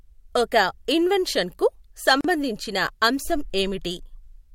ఒక ఇన్వెన్షన్ కు సంబంధించిన అంశం ఏమిటి?